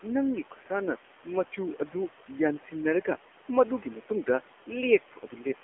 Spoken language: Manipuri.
ꯅꯪꯒꯤ ꯈꯨꯠꯁꯥꯅ ꯃꯆꯨ ꯑꯗꯨ ꯌꯥꯟꯁꯤꯟꯅꯔꯒ ꯃꯗꯨꯒꯤ ꯃꯇꯨꯡꯗ ꯂꯦꯛꯄ ꯑꯗꯨ ꯂꯦꯞꯄꯨ꯫